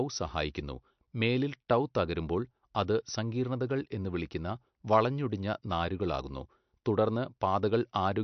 സഹായിക്കുന്നു മേലിൽ ടൗ തകരുമ്പോൾ അത് സങ്കീർണതകൾ എന്ന് വിളിക്കുന്ന വളഞ്ഞൊടിഞ്ഞ നാരുകൾ ആകുന്നു തുടർന്ന് പാതകൾ